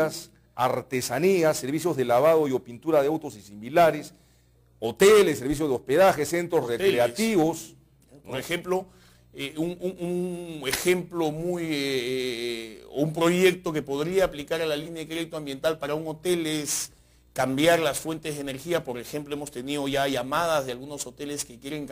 artesanías, servicios de lavado y o pintura de autos y similares, hoteles, servicios de hospedaje, centros recreativos. Por ejemplo, eh, un, ejemplo muy eh, un proyecto que podría aplicar a la línea de crédito ambiental para un hotel es cambiar las fuentes de energía. Por ejemplo, hemos tenido ya llamadas de algunos hoteles que quieren